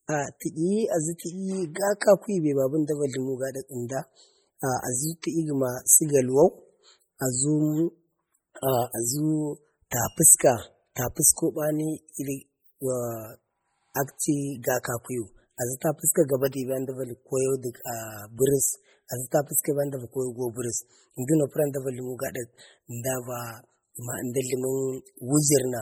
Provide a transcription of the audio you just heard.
ah təyi aʒu, təyi ga kakwuyu be babu ənda va jlumu gada ənda ah aʒu təyi gəna səgalwo aʒu tapəska, tapəska bani, ilək akchi ga kakuyuk, aʒu tapəska ga badiba əmda va kaugau ah dək bərəs, aʒu tapəska be əmda a kauyok go bərəs. pəra əmda va jlumu gada əmda vajləmu, gəna əmda va jləmu wujurna